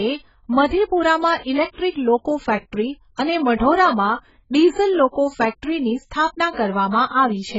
મધેપુરામાં electric loco factory અને મઢૌરામાં diesel loco ફેક્ટરીની સ્થાપના કરવામાં આવી છે.